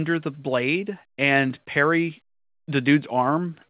under the blade and parry the dude's arm